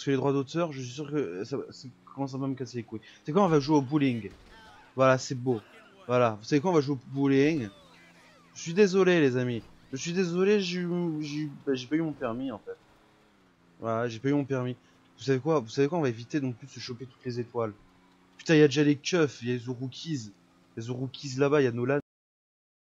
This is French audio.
que les droits d'auteur, je suis sûr que ça, ça commence à me casser les couilles. C'est quand on va jouer au bowling voilà, c'est beau. Voilà, vous savez quoi, on va jouer au bowling. Je suis désolé, les amis. Je suis désolé, bah, j'ai pas eu mon permis, en fait. Voilà, j'ai pas eu mon permis. Vous savez quoi Vous savez quoi On va éviter non plus de se choper toutes les étoiles. Putain, il y a déjà les keufs, il y a les urukis Il y a les rookies là-bas, il y a Nolan.